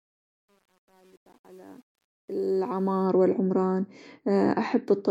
الطبيعة غالبة على العمار، والعمران، أحب